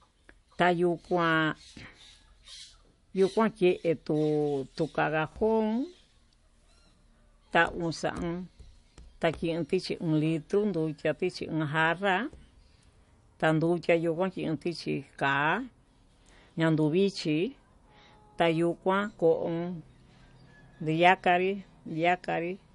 kayuu kuan yuu kuu chetó, tuu kaga njón taun xaun taken vichi uun litro nducha tichi uun jarra tayuchian kuan tichi ka'a ñandu vichí, tayuu kuan ko'on ndiyakanrí yakanri